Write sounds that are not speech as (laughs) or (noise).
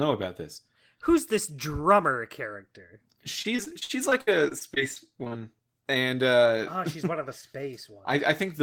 know about this." who's this drummer character? She's she's like a space one. And uh Oh, she's one of the space (laughs) ones. I, I think the